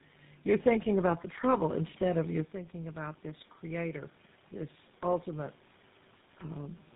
You're thinking about the trouble instead of you're thinking about this creator, this ultimate um,